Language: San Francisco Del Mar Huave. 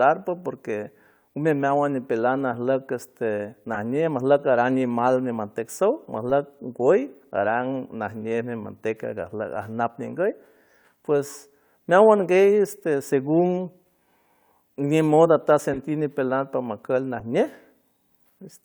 preparardo porque me meagualet nipelana lok este majñe arañie mal de mantecsos masloc guey aran najñe de manteca garlot nangarñe pues meagua ñande este según ñemoda tasentir mipelad polmakel najñe